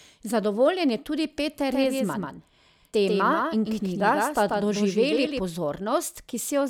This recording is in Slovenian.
Zadovoljen je tudi Peter Rezman: "Tema in knjiga sta doživeli pozornost, ki si jo